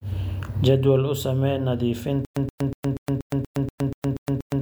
Jadwal u samee nadiifinta cooshadaha.